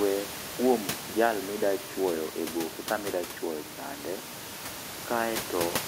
ywe kuom jal mi dwa chwoyo e goke kama idwa chwoyo chande. Kaeto